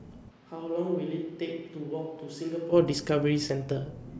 How Long Will IT Take to Walk to Singapore Discovery Centre